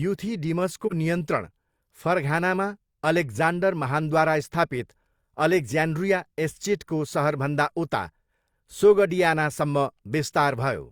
युथिडिमसको नियन्त्रण, फरघानामा अलेक्जान्डर महान्द्वारा स्थापित अलेक्ज्यान्ड्रिया एस्चिटको सहरभन्दा उता, सोगडियानासम्म विस्तार भयो।